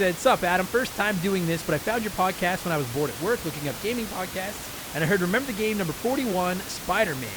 said, Sup, Adam, first time doing this, but I found your podcast when I was bored at work looking up gaming podcasts, and I heard Remember the Game number 41, Spider Man.